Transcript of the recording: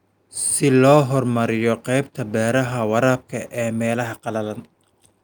Si loo horumariyo qaybta beeraha waraabka ee meelaha qalalan.